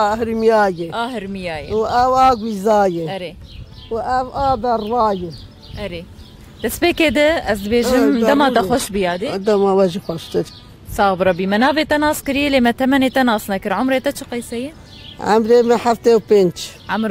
هرمياي اه هرمياي و اه اه اري و اه اه براي اري دس بيكي ده از بيجم دما دخوش بيادي دما واجي خوش خوشتر صابرة بمنافي تناس كريلي ما تمني تناس نكر عمري تتشقي سيين عمري ما حفتة وبنج عمر